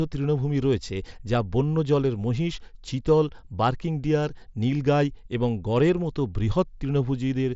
তৃণভূমি রয়েছে, যা বন্য জলের মহিষ, চিতল, বার্কিং ডিয়ার, নীল গাই এবং গরের মতো বৃহৎ তৃণভোজীদের